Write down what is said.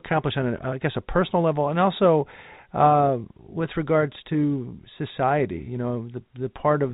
accomplish on, a, I guess, a personal level, and also. Uh, with regards to society. You know, the the part of